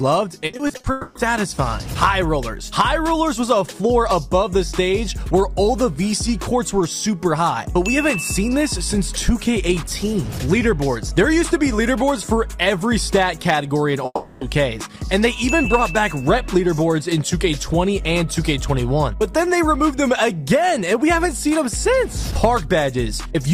loved, and it was pretty satisfying. High Rollers. High Rollers was a floor above the stage where all the VC courts were super high, but we haven't seen this since 2K18. Leaderboards. There used to be leaderboards for every stat category in 2Ks, and they even brought back rep leaderboards in 2K20 and 2K21, but then they removed them again, and we haven't seen them since. Park badges. If